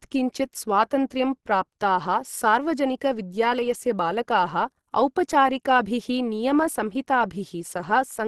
किञ्चित् स्वातन्त्र्यं प्राप्ताः सार्वजनिक विद्यालयस्य बालकाः औपचारिकाभिः नियम संहिताभिः सह